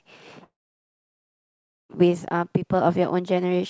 with uh people of your own generation